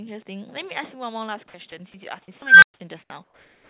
interesting let me ask you one more last question since you ask me so question just now